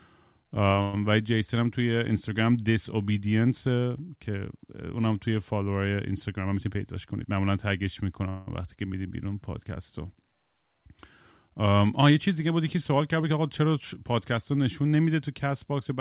و جیسن هم توی اینستاگرام دیس که اونم توی فالوور اینستاگرام هم میتونید پیداش کنید معمولا تگش میکنم وقتی که میدیم بیرون پادکست رو آه یه چیز دیگه بود که سوال کرد که آقا چرا پادکست رو نشون نمیده تو کست باکس و